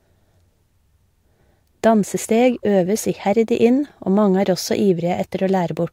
Dansesteg øves iherdig inn, og mange er også ivrige etter å lære